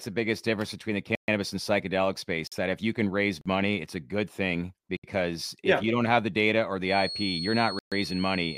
the biggest difference between the cannabis and psychedelic space. That if you can raise money, it's a good thing because if yeah. you don't have the data or the IP, you're not raising money. And if you're